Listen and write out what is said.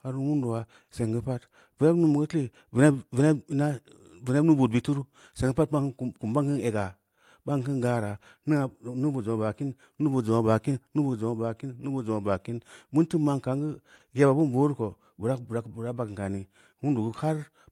har nuundaa seng geu pad. Veneb nuun beu geu ti, veneb mu-bood bid turu, seng geu pad kum ban kin ega, ban kin gara, nuu-bood zongna baa kin, nuu-bood zongna baa kin, nuu-bood zongna baa kina nuu-bood zongna baa kim, buntu ma’n kam geu yeba bin booru veu ko bura bagn kaani. Wundu har